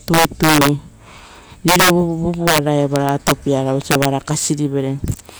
tuituiu riro vuvuara evara katopeara vosa vara kasirivere,